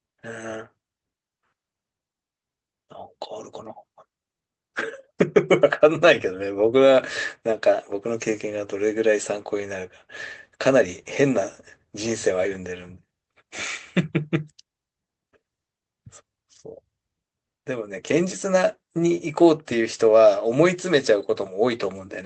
え、なんかあるかな。わかんないけどね。僕は、なんか僕の経験がどれぐらい参考になるか。かなり変な人生を歩んでるんで。そうでもね、堅実なに行こうっていう人は思い詰めちゃうことも多いと思うんだよ